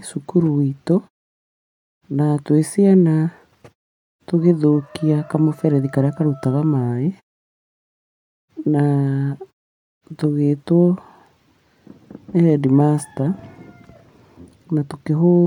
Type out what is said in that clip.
cukuru itũ, na twĩ ciana tũgĩthũkia kamũberethi karĩa karutaga maaĩ, na tũgĩtwo nĩ headmaster, na tũkihũrwo